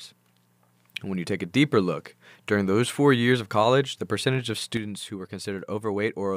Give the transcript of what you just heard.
And when you take a deeper look, during those four years of college, the percentage of students who were considered overweight or